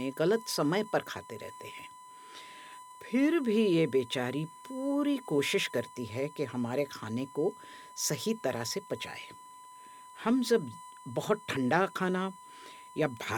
गलत समय पर खाते रहते हैं फिर भी ये बेचारी पूरी कोशिश करती है कि हमारे खाने को सही तरह से पचाए हम जब बहुत ठंडा खाना या भारी